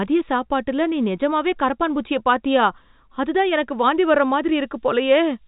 மதிய சாப்பாட்டுல நீ நிஜமாவே கரப்பான் பூச்சிய பாத்தியா, அது தான் எனக்கு வாந்தி வர்ற மாதிரி இருக்கு போலயே